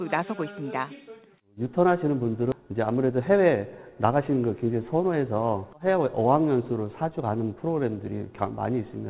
나서고 있습니다. 유턴하시는 분들은 이제 아무래도 해외 나가시는 걸 굉장히 선호해서 해외 어학연수로 사주 가는 프로그램들이 많이 있습니다.